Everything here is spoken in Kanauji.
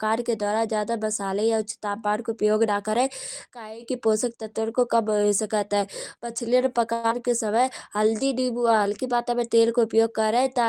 पकान के दौरान ज्यादा मसाले या तापमान का उपयोग न करे। कायके की पोषक तत्वन को कम हुई सकत है। मछलियां पकान के समय हल्दी नीबू या हल्की मात्रा में तेल को उपयोग करे।